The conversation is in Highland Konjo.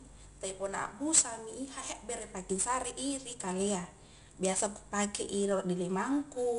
tapi punna abbusami iha hebbere paki sarei ri kalaea, biasa kupake i rolo di limangku,